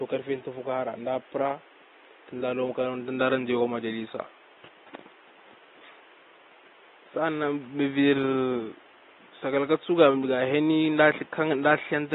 to karte tufu ƙa hara ndara para nan nda ra nza akwa majalisa, sa anna mi vir, sakalaka tsuwa da thatange